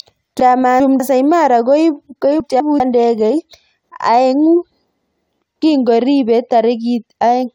Tumdab Masaai Mara: Koibutyo ndegeinik aengu kingorieb taritik aeng